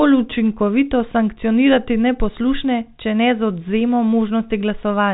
učinkovito sankcionirati neposlušne, če ne z odvzemom možnosti glasovanja?